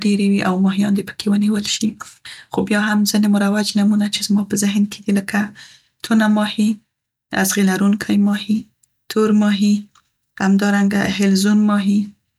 ډیرې وي او ماهیان دې په کې ونیول شي، خو بیا هم ځينې مروج نومونه چې زما په ذهن کې دي، لکه تونه ماهي، ازغي لرونکی ماهي، تور ماهي، همدارنګه حلزون ماهي،